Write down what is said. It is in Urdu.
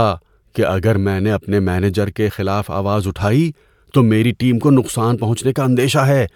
تھا کہ اگر میں نے اپنے مینیجر کے خلاف آواز اٹھائی تو میری ٹیم کو نقصان پہنچنے کا اندیشہ ہے،